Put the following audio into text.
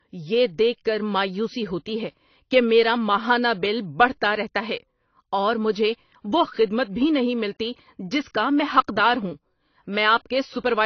یہ دیکھ کر مایوسی ہوتی ہے کہ میرا ماہانہ بل بڑھتا رہتا ہے، اور مجھے وہ خدمت بھی نہیں ملتی جس کا میں حقدار ہوں۔ میں آپ کے سپروائزر